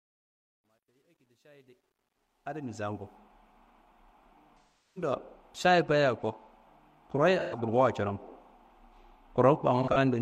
ma deyi akedo šayi di adi nisamngu. Bundo šayi koyiya ko, kuroye gurgowa coron, kuro bamu klan